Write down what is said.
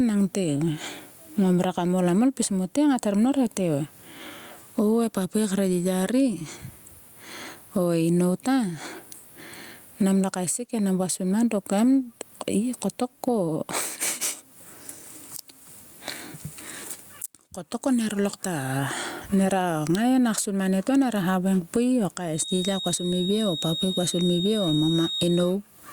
enangte ngomre kam ol kam ol pis mote ngat her mnor. Te o e papui kre yiya ri o e inou ta. Namlo kaesik e, nam vua svil mang dok. Em i kotok ko kotok ko ner lokta. Nera ngai nak svil ma nieto nera havaing kpui o kais. Yiya koa svil kmivie o papui kua svil kmivie o mama inou.